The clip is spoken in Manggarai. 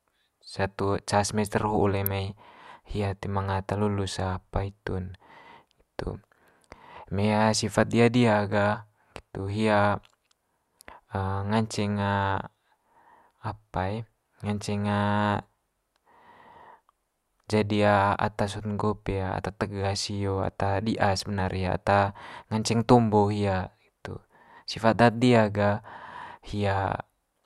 satu ca semester ho'o le mai hia toe manga ata lulus apa hitu'n itu. Eme sifat dia diha ga nggitu hia nganceng apa nganceng jadi ata sot nggo pe ata tegas sio ata di'a sebenar hia ata nganceng tombo hia, hitu. Sifat daat dia ga hia.